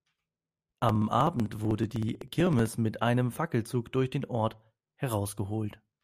Am Abend wurde die Kirmes mit einem Fackelzug durch den Ort „herausgeholt“.